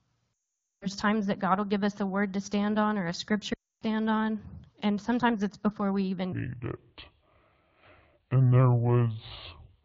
There's times that God will give us a word to stand on or a scripture stand on, and sometimes it's before we even need it. And there was